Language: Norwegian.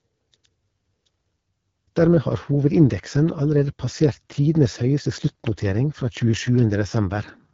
Dermed har hovedindeksen allerede passert tidenes høyeste sluttnotering fra 27. desember.